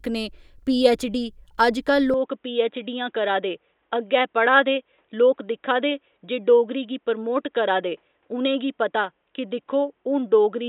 सकने पी.ऐच्च.डी अज्ज लोक पी.ऐच्च.डियां करा दे अग्गै पढ़ाऽ दे लोक दिक्खा दे जे डोगरी गी प्रमोट करा दे उ'नें गी पता कि दिक्खो हून डोगरी